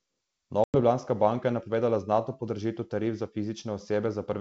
Nova Ljubljanska banka je napovedala znatno podražitev tarif za fizične osebe za